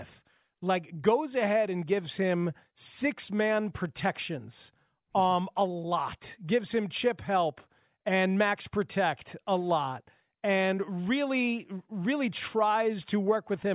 with like goes ahead and gives him six man protections um a lot gives him chip help and max protect a lot and really really tries to work with him